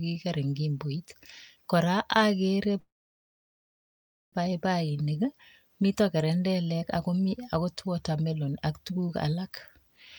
chekikiker eng kimboit. Kora akere paipainik, mito kerendelek akomi akot water mellon ak tuguk alak.